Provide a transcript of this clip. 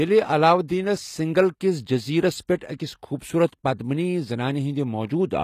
ییٚلہِ علاودیٖنس سِنٛگھل کِس جٔزیٖرس پٮ۪ٹھ أکِس خوٗبصۄٖرت پدمِنی زنانہِ ہِنٛدِ موُجوُد